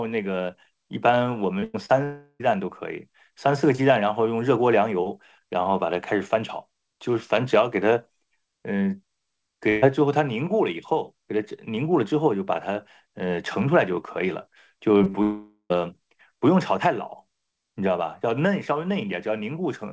那个一般我们用三蛋都可以，三四个鸡蛋，然后用热锅凉油，然后把它开始翻炒，就是反正只要给它，嗯、给它最后它凝固了以后，给它凝固了之后，就把它呃盛出来就可以了，就不个不用炒太老，你知道吧？要嫩，稍微嫩一点，只要凝固成